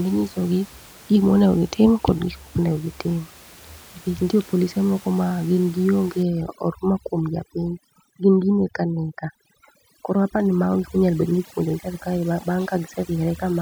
Kendinyisogi gik monego gitim, kod gik mokonego gitim. Nikech nitie polise moko ma gin gionge oruma kuom japiny, gin gineka neka. Koro apa ni mago e gik monegobednni ipuonjogi bang' kagise riere kamae.